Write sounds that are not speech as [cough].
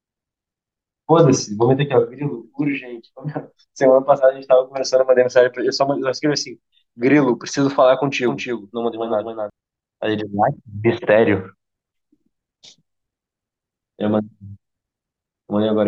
Foda-se, vou meter aqui, ó, Grilo, urgente. [laughs] Semana passada a gente tava conversando, eu mandei mensagem pra ele, eu só, mandei- eu só escrevi assim, Grilo, preciso falar contigo. Não mandei mais nada. Aí ele, vai, mistério. Eu mandei eu mandei agora,